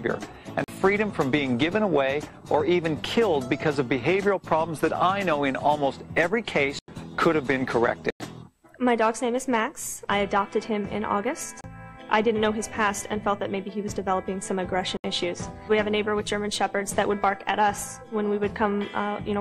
and freedom from being given away or even killed because of behavioral problems that I know in almost every case could have been corrected. My dog's name is Max. I adopted him in August. I didn't know his past and felt that maybe he was developing some aggression issues. We have a neighbor with German Shepherds that would bark at us when we would come, uh, you know,